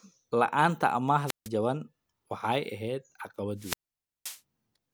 La'aanta amaahda jaban waxay ahayd caqabad